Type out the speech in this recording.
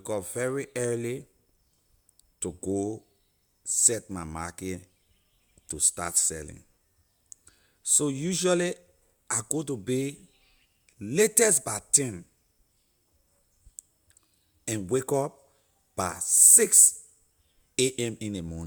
up very early to go set my markay to start selling so usually I go to bay latest by ten and wake up by six am in ley morning